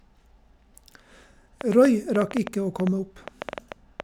Roy rakk ikke å komme opp.